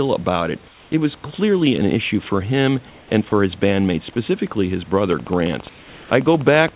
about it, it was clearly an issue for him and for his bandmates, specifically his brother Grant. I go back to